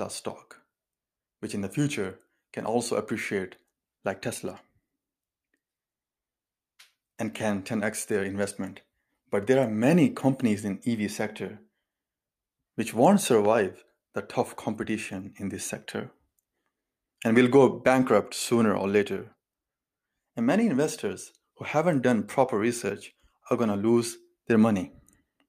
stock, which in the future can also appreciate like Tesla and can 10x their investment. But there are many companies in EV sector which won't survive the tough competition in this sector and will go bankrupt sooner or later. And many investors who haven't done proper research are going to lose their money.